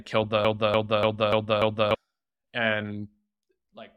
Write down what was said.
killed the and like